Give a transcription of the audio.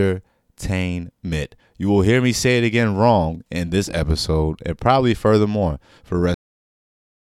You will hear me say it again wrong in this episode and probably furthermore for the rest